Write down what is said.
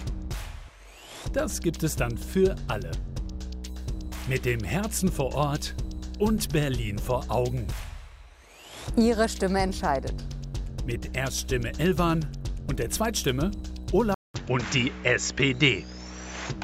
Das gibt es dann für alle. Mit dem Herzen vor Ort und Berlin vor Augen. Ihre Stimme entscheidet. Mit Erststimme Elvan und der Zweitstimme Olaf und die SPD.